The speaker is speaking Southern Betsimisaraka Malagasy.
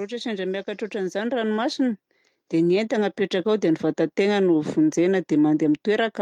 Raha ohatra sendra miakatra ohatran'izany ny ranomasina dia ny entana hapetraka eo dia ny vata-tegna no vonjena dia mandeha amin'ny toeran-kafa.